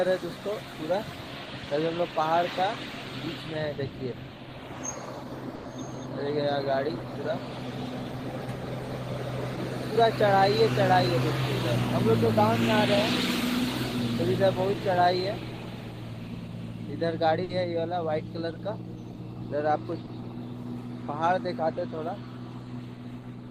है दोस्तों पूरा तभी हम लोग पहाड़ का बीच में है देखिए यहाँ गाड़ी पूरा पूरा चढ़ाई है चढ़ाई है दोस्तों हम लोग तो डाउन में आ रहे हैं तो इधर बहुत चढ़ाई है इधर गाड़ी है ये वाला वाइट कलर का इधर आपको पहाड़ दिखाते थोड़ा